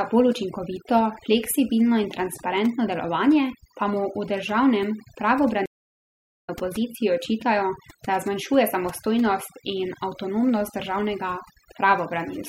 bolj učinkovito, fleksibilno in transparentno delovanje, pa mu v državnem pravobranilstvu opoziciji očitajo, da zmanjšuje samostojnost in avtonomnost državnega pravobranilstva.